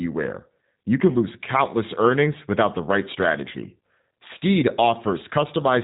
you wear. You can lose countless earnings without the right strategy. Steed offers customized